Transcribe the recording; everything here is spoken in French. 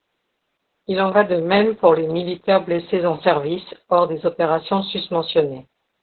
Il en va de même pour les militaires blessés en service hors des opérations susmentionnées.